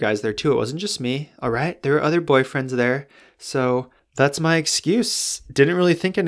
guys there too. It wasn't just me. All right. There were other boyfriends there. So that's my excuse. Didn't really think